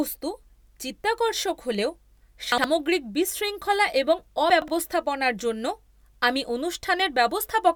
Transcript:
চিত্তাকর্ষক হলেও সামগ্রিক বিশৃঙ্খলা এবং অব্যবস্থাপনার জন্য আমি অনুষ্ঠানের ব্যবস্থাপকের